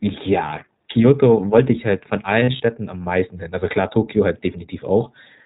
Ja, Kyoto wollte ich halt von allen Städten am meisten hin. Also klar, Tokio halt definitiv auch.